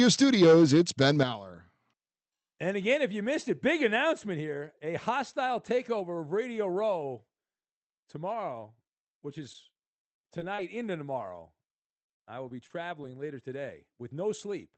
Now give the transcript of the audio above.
studios, it's Ben Maller. And again, if you missed it, big announcement here a hostile takeover of Radio Row tomorrow, which is tonight into tomorrow. I will be traveling later today with no sleep,